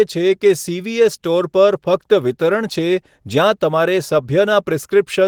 છે કે CVS store પર ફક્ત વિતરણ છે જ્યાં તમારે સભ્યના પ્રિસ્ક્રિપ્શન્સ